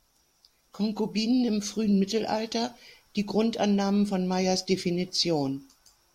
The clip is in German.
Konkubinen im frühen Mittelalter" die Grundannahmen von Meyers Definition.